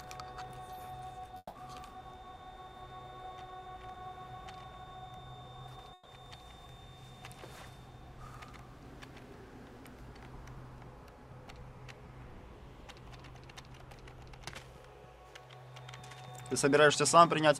Ты собираешься сам принять